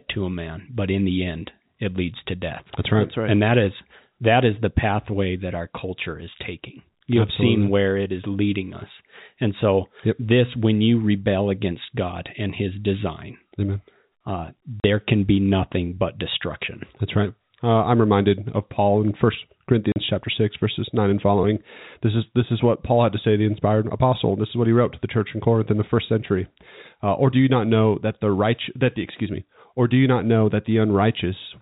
to a man, but in the end, it leads to death. That's right. That's right. And that is that is the pathway that our culture is taking. You've seen where it is leading us. And so yep. this when you rebel against God and his design. Amen. Uh, there can be nothing but destruction. That's right uh, I'm reminded of Paul in First Corinthians chapter six, verses nine and following. This is this is what Paul had to say, the inspired apostle. This is what he wrote to the church in Corinth in the first century. Uh, or do you not know that the right that the excuse me? Or do you not know that the unrighteous